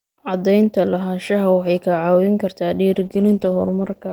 Cadaynta lahaanshaha waxay kaa caawin kartaa dhiirigelinta horumarka.